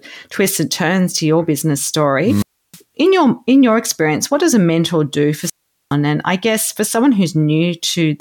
twists and turns to your business story in your in your experience what does a mentor do for and i guess for someone who's new to